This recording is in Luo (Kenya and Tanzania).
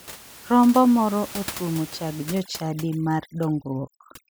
Rombo moro otuomo chag jochadi mar dongruok